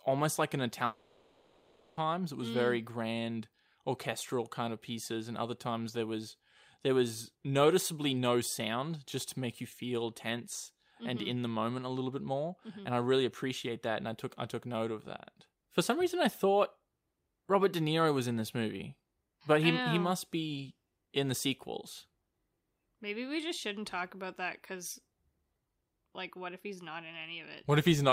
almost like an Italian times. It was mm. very grand orchestral kind of pieces, and other times there was there was noticeably no sound just to make you feel tense mm-hmm. and in the moment a little bit more. Mm-hmm. And I really appreciate that and I took I took note of that. For some reason I thought Robert De Niro was in this movie. But he he oh. must be in the sequels. Maybe we just shouldn't talk about that cuz like what if he's not in any of it? What if he's not